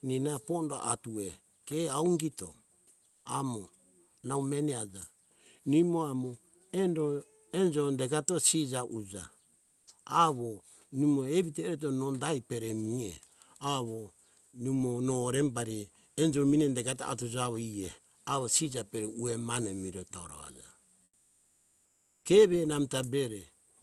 mi pondo atue ke au kito awo nau meni nimo amo enjo deka sija uja angato sija ejo aja, ke ena amita bere